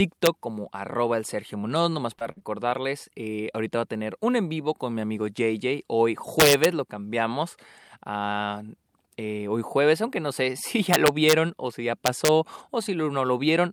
TikTok como arroba el Sergio Muñoz. Nomás para recordarles, eh, ahorita va a tener un en vivo con mi amigo JJ. Hoy jueves lo cambiamos a eh, hoy jueves, aunque no sé si ya lo vieron o si ya pasó o si no lo vieron,